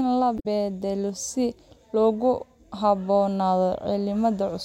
la beddelaa si loogu habboonaado cimilada